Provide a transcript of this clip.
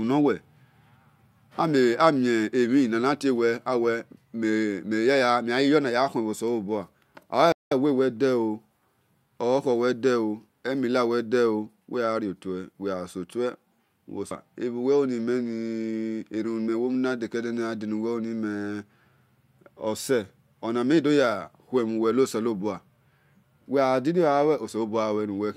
herumhunor-wel amie mhi nana tie wel awel ijan yona ya khu-emhosekobua ogha ewe wel del ooo okhor-khor wel del ooo emila wel del ooo we gha rio-tue wel gha so tue wei wo-selobun ebuwe- luni mel ni erumhu ni mel wo na de kede ni ghade ose ona mel ghi dor ya khue mhu- wel no selobua wel gha dirio ghalue oselobua gha lue-nuwel